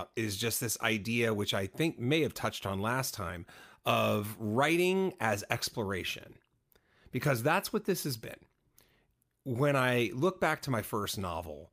is just this idea, which I think may have touched on last time, of writing as exploration, because that's what this has been. When I look back to my first novel,